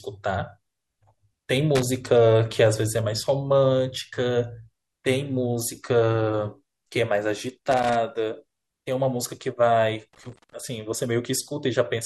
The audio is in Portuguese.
escutar. Tem música que às vezes é mais romântica, tem música que é mais agitada, tem uma música que vai, que, assim, você meio que escuta e já pensa